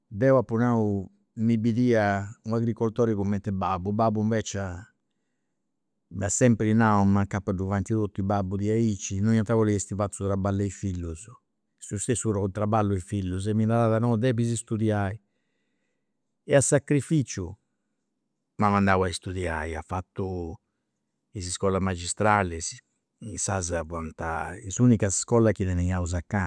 deu apu nau mi bidia u' agricoltori cumenti a babbu, babbu invecias m'at sempri nau, ma incapas ddu faint totus i' babbus diaici, non iant bolli chi essent fatu su traballu de is fillus, su stessu traballu is fillus, e mi narat no, depis studiai, e a sacrificiu m'at mandau a studiai, apu fatu is iscolas magistralis, insaras fuant s'unica iscola chi teniaus